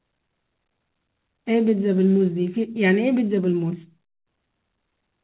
ايه بيتزا بالموز دي في يعني ايه بيتزا بالموز